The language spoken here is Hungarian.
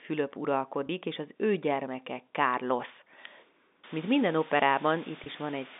Fülöp uralkodik, és az ő gyermeke Carlos. Mint minden operában, itt is van egy